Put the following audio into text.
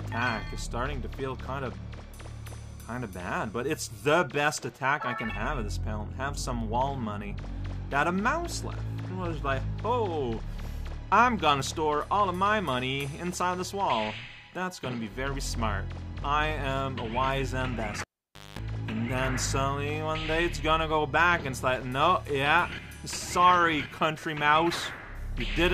attack is starting to feel kind of kind of bad, but it's the best attack I can have at this point. Have some wall money. Got a mouse left. And I was like, oh, I'm gonna store all of my money inside this wall. That's gonna be very smart. I am a wise ambassador. And then suddenly one day it's gonna go back and it's like, no, yeah, sorry, country mouse. You didn't